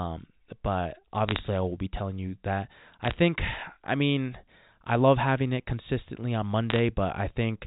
Um, but obviously I will be telling you that. I think I mean I love having it consistently on Monday, but I think